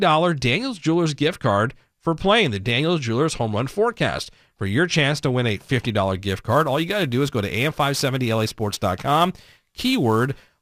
Daniels Jewelers gift card for playing the Daniels Jewelers Home Run Forecast. For your chance to win a $50 gift card, all you got to do is go to am570lasports.com, keyword